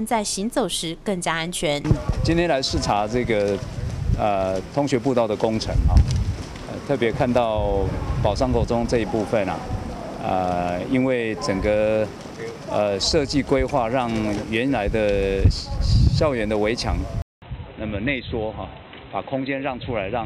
在行走时更加安全。今天来视察这个呃通学步道的工程啊，特别看到宝桑国中这一部分啊。啊，因为整个呃设计规划让原来的校园的围墙那么内缩哈，把空间让出来，让